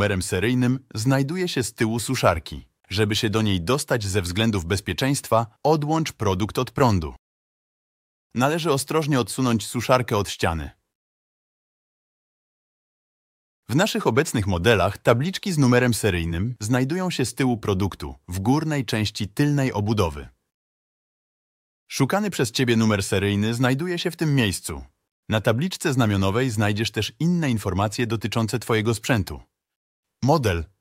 numerem seryjnym znajduje się z tyłu suszarki. Żeby się do niej dostać ze względów bezpieczeństwa, odłącz produkt od prądu. Należy ostrożnie odsunąć suszarkę od ściany. W naszych obecnych modelach tabliczki z numerem seryjnym znajdują się z tyłu produktu, w górnej części tylnej obudowy. Szukany przez Ciebie numer seryjny znajduje się w tym miejscu. Na tabliczce znamionowej znajdziesz też inne informacje dotyczące Twojego sprzętu. Model.